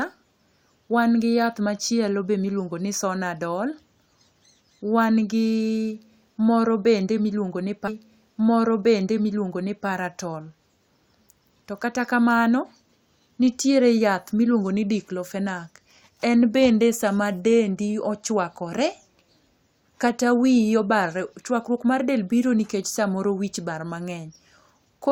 wan gi yath machielo be mi iluongo ni sonadol, wan gi moro bende mi iluongo ni paraton. To kata kamano nitiere yath mi iluongo ni diklofenak en bende sa ma dendi ochwakore kata wiyi obarore chwakruok mar del biro nikech sa moro wich bar mang'eny,